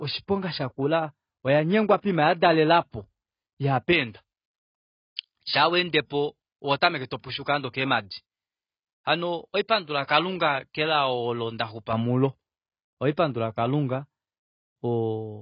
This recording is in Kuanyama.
oshiponga shakula oyanyengwa poima yadalelapo iha peendwa shaa weendepo ohotameke topushuka nande okeemadi hano ohaipandula kelao olo ndaxupa mulo ohaipandula kalunga ohaipandula